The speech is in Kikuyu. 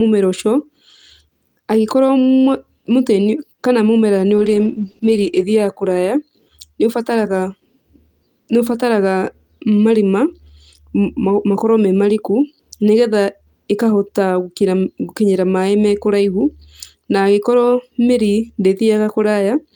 mũmera ũcio, angĩkorwo mũtĩ kana mũmera nĩũrĩ mĩri ĩthiaga kũraya, nĩũbataraga nĩũbataraga marima makorwo me mariku nĩgetha ĩkahota gũkinyĩra maĩ me kũraihu. Na angĩkorwo mĩri ndĩthiaga kũraya